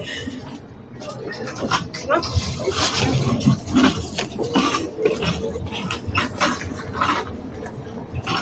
no.